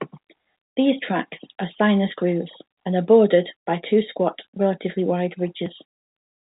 These tracks are sinuous grooves, and are bordered by two squat, relatively wide ridges.